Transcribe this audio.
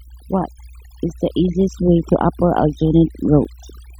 what is the easiest way to Upper Aljunied Road